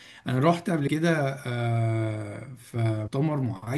انا رحت قبل كده آه، في مؤتمر معين